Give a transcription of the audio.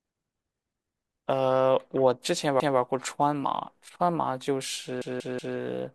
呃，我之前玩过川麻，川麻就是